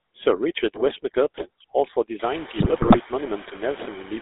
Sir Richard Westmacott also designed the elaborate monument to Nelson in